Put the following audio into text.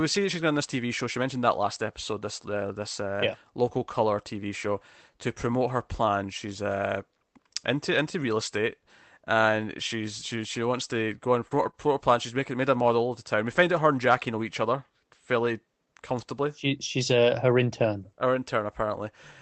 we see that she's on this TV show. She mentioned that last episode, this uh, this uh, yeah. local color TV show, to promote her plan. She's uh, into into real estate, and she's she, she wants to go and promote her, promote her plan. She's making made a model of the town. We find out her and Jackie know each other fairly comfortably. She she's uh her intern. Her intern apparently,